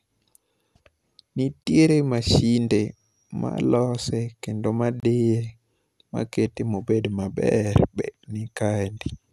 Nitiere masinde malose, kendo madiye makete ma obed maber, bende ni kaendi.